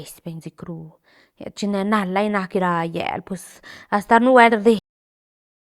reís beñ sicru llet chine nal lai nac rä yël pues asta nu buelt rdie